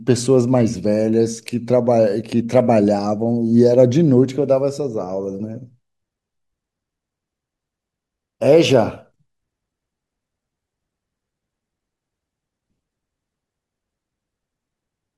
pessoas mais velhas que, traba, que trabalhavam e era de noite que eu dava essas aulas, né? EJA,